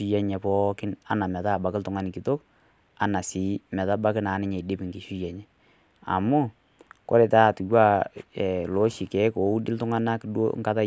enye pookin enaa metabaiki oltung'ani kitok enaa sii metabaiki naa ninye aidip enkishui enye amuu ore taa atiu enaa iloshi kiek oudi iltung'anak